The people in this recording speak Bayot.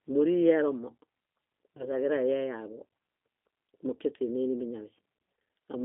Móri elomo, bazaġirai eyaḃo, mukiśi nilimiñali,